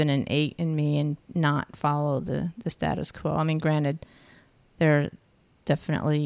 been an eight in me and not follow the, the status quo. I mean, granted, there are definitely